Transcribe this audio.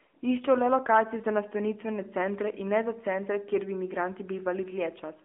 Iščejo le lokacije za nastanitvene centre in ne za centre, kjer bi migranti bivali dlje časa.